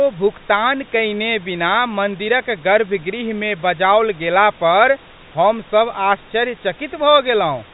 भुगतान कयने बिना मन्दिरक गर्भगृहमे बजाओल गेला पर हम सभ आश्चर्यचकित भऽ गेलहुँ।